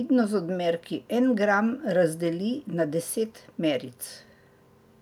z odmerki, en gram razdeli na deset meric.